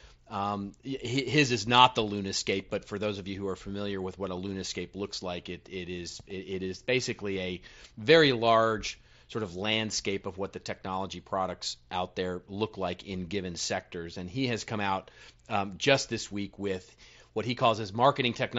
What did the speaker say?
Um, his is not the LUMAscape, but for those of you who are familiar with what a LUMAscape looks like, it, it is it, it is basically a very large sort of landscape of what the technology products out there look like in given sectors. And he has come out um, just this week with what he calls his marketing